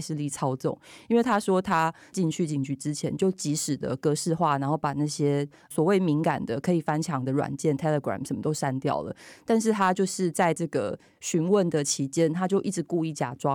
势力操纵。因为他说，他进去警局之前，就及时的格式化，然后把那些所谓敏感的、可以翻墙的软件 Telegram 什么都删掉了。但是他就是在这个询问的期间，他就一直故意假